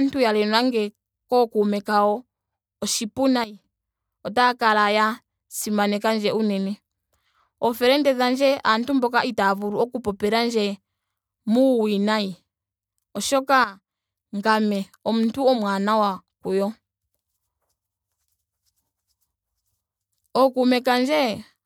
yalwe nenge kookume kawo oshipu nayi. Otaya kala ya simanekandje unene. Oofelende dhandje aantu mboka itaaya vulu oku popilandje muuwinayi. Oshoka ngame omuntu omwaanawa kuyo. Ookume kandje